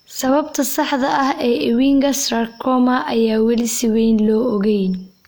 Sababta saxda ah ee Ewinga sarcoma ayaan weli si weyn loo ogeyn.